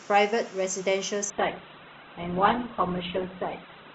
private residential sites and one commercial site